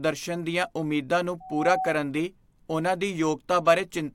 ਪ੍ਰਦਰਸ਼ਨ ਦੀਆਂ ਉਮੀਦਾਂ ਨੂੰ ਪੂਰਾ ਕਰਨ ਦੀ ਉਨ੍ਹਾਂ ਦੀ ਯੋਗਤਾ ਬਾਰੇ ਚਿੰਤਤ